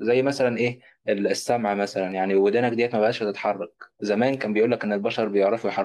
زي مثلا إيه ال- السمع مثلا يعني ودانك ديت ما بقاش تتحرك زمان كان بيقول لك إن البشر بيعرفوا